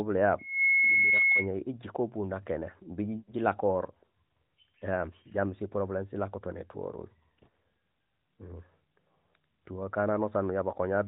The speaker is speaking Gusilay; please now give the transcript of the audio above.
ubil éyaab numiir akoñayi éjiko bu nakéné imbi jiju jilakoor, jambi si poblème silako to nétuhoruul. Atuhee akaan anusaan nujaab akoña ha